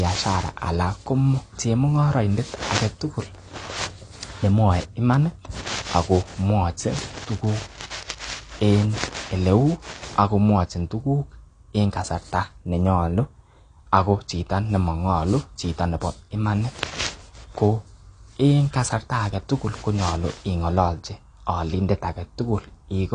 mwanabiashara ala ko chemung'oroindet age tugul nemwoe imanit ago mwachin tuguk en ele u. ago mwochin tuguk en kasarta nenyolu. Ago chito nemang'olu chito nebo imanit ko en kasarta age tugul konyolu ing'olochi olindet age tugul